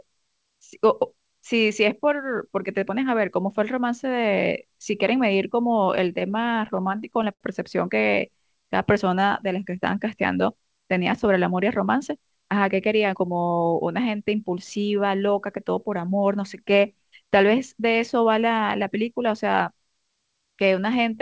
si, o- o- si, si es por, porque te pones a ver cómo fue el romance de, si quieren medir como el tema romántico, la percepción que cada persona de las que estaban casteando tenía sobre el amor y el romance, ajá, que querían como una gente impulsiva, loca, que todo por amor, no sé qué. Tal vez de eso va la, la película, o sea, que una gente,